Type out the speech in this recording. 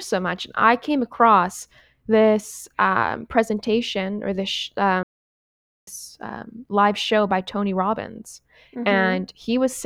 so much. And I came across this um, presentation or this um, this um, live show by Tony Robbins. Mm-hmm. And he was